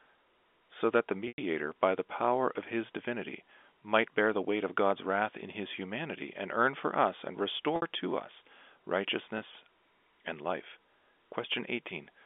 So that the mediator, by the power of his divinity, might bear the weight of God's wrath in his humanity and earn for us and restore to us righteousness and life. Question 18.